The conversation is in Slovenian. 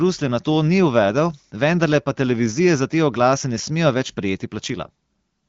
Bruslja nato ni uvedel, vendarle pa televizije za te oglase ne smejo več prejeti plačila.